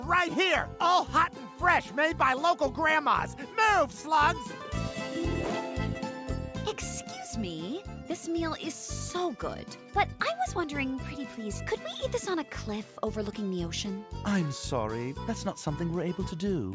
right here, all hot and fresh, made by local grandmas. Move, slugs! Excuse me, this meal is so good. But I was wondering, pretty please, could we eat this on a cliff overlooking the ocean? I'm sorry, that's not something we're able to do.